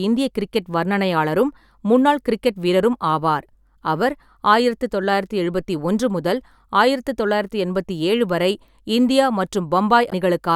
இந்திய கிரிக்கெட் வர்ணனையாளரும் முன்னாள் கிரிக்கெட் வீரரும் ஆவார், அவர் ஆயிரத்து தொள்ளாயிரத்து எழுபத்தி ஒன்று முதல் ஆயிரத்து தொள்ளாயிரத்து எண்பத்தி ஏழு வரை இந்தியா மற்றும் பம்பாய் அணிகளுக்காக